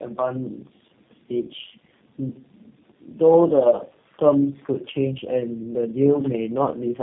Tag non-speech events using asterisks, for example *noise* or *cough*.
advanced stage *unintelligible* though the terms could change and the deal may not be